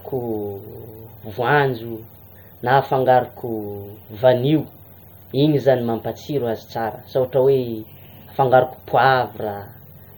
voanjo na afangaroko vanio iny zany mampatsiro azy tsara asa ohatra hoe afangaroko poivre,